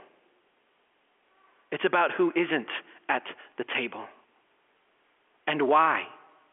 it's about who isn't at the table and why.